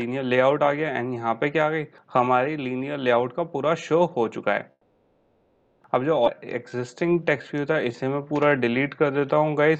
linear layout आ गया and यहाँ पे क्या आ गए हमारी लीनियर लेआउट का पूरा शो हो चुका है अब जो एग्जिस्टिंग टेक्स्ट व्यू था इसे मैं पूरा डिलीट कर देता हूँ गाइस